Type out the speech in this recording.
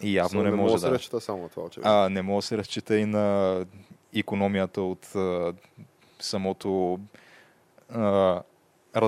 И явно so, не, не може да... се разчита само това, че А, не може да се разчита и на економията от а, самото а,